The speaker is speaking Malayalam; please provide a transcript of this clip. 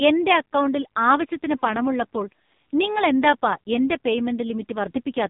എന്‍റെ അക്കൗണ്ടിൽ ആവശ്യത്തിന് പണമുള്ളപ്പോൾ നിങ്ങൾ എന്താപ്പാ എന്‍റെ പേയ്‌മെന്‍റ് ലിമിറ്റ് വർദ്ധിപ്പിക്കാത്തേ